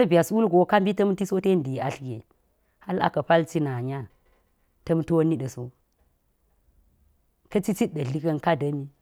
byas wul go ka mbi ta̱mti so ten dii atl ge hal aka̱ pal cina nya ta̱mti wo niɗa̱ so. Ka̱ cicit ɗa̱ dli ka̱n ka da̱mi